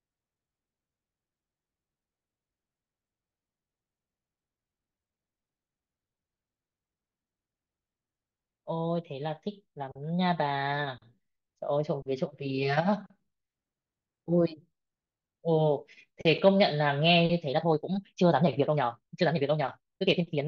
ôi thế là thích lắm nha bà Trời ôi trộm vía trộm vía Ôi, ồ, thế công nhận là nghe như thế là thôi cũng chưa dám nhảy việc đâu nhờ, chưa dám nhảy việc đâu nhờ. Cứ kể phiên phiến,